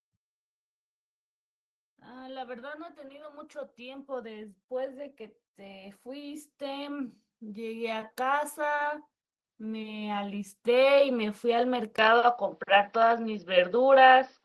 Ah, la verdad no he tenido mucho tiempo después de que te fuiste. Llegué a casa, me alisté y me fui al mercado a comprar todas mis verduras